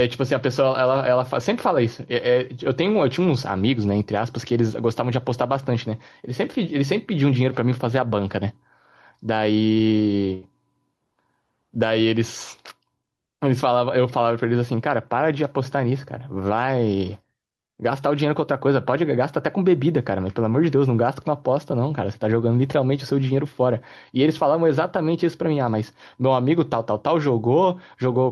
tipo assim, a pessoa, ela, ela fa- sempre fala isso. É- é, eu tenho, eu tinha uns amigos, né, entre aspas, que eles gostavam de apostar bastante, né? Eles sempre, eles sempre pediam dinheiro pra mim fazer a banca, né? Daí, daí eles, eles falavam, eu falava pra eles assim, cara, para de apostar nisso, cara. Vai, Gastar o dinheiro com outra coisa, pode gastar até com bebida, cara, mas pelo amor de Deus, não gasta com aposta, não, cara. Você tá jogando literalmente o seu dinheiro fora. E eles falavam exatamente isso pra mim. Ah, mas meu amigo tal, tal, tal jogou, jogou,